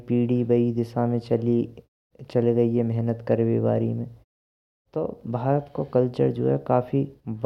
पीढ़ी बाई दिशा में चल गई है मेहनत करवे बाई में तो भारत को कल्चर काफी